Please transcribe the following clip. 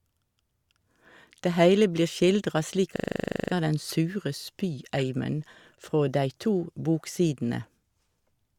Det heile blir skildra slik kjenner den sure spyeimen frå dei to boksidene!